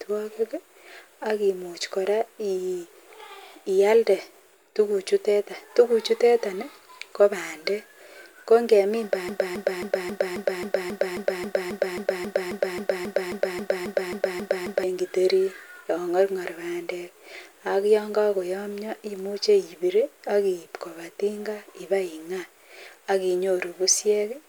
amitwagi akomuch koraa iyalde tuguk chutetan ako tuguk chutetan ko bandek ko ngemin bandek githeri yangargar bandek ak yangakoyamia imuche ibir akiip koba tinga ingaa akinyoru bushe